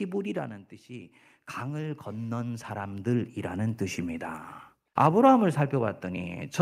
히브리라는 뜻이 강을 건넌 사람들이라는 뜻입니다. 아브라함을 살펴봤더니 저